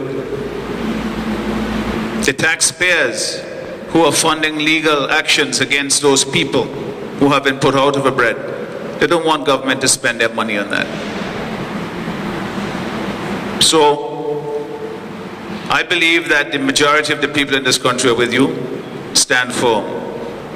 The taxpayers who are funding legal actions against those people who have been put out of a bread. They don't want government to spend their money on that. So, I believe that the majority of the people in this country are with you. Stand firm.